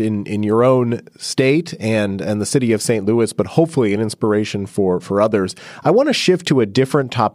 in, in your own state and, and the city of St. Louis, but hopefully an inspiration for, for others. I want to shift to a different topic,